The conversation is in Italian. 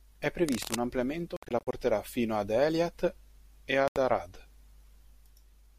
È previsto un ampliamento che la porterà fino ad Eilat e ad Arad.